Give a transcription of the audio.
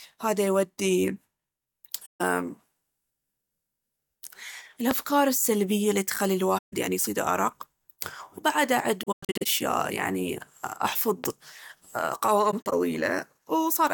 هذا يودي أمم الأفكار السلبية اللي تخلي الواحد يعني يصيده أرق. وبعد أعد واجد أشياء يعني احفظ قوائم طويلة وصار